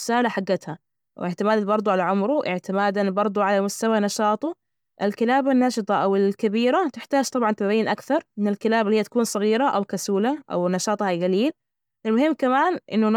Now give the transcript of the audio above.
السلالة، حجتها، واعتمادا برضو على عمره. إعتمادا برضه على مستوى نشاطه الكلاب الناشطة أو الكبيرة، تحتاج طبعا تبين أكثر من الكلاب إللي هي تكون صغيرة أو كسولة أو نشاطها جليل، المهم كمان إنه